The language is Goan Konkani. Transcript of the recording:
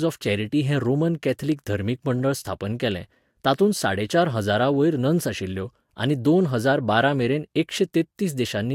ऑफ चॅरिटी हें रोमन कॅथलिक धर्मीक मंडळ स्थापन केलें, तातूंत साडेचार हजारांवयर नन्स आशिल्ल्यो आनी दोन हजार बारामेरेन एकशें तेत्तीस देशांनी